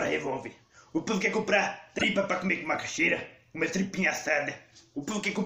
revólver. O povo quer comprar tripa para comer com macaxeira, uma tripinha assada. O povo quer